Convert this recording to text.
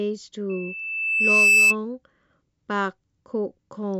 to Lorong Bekukong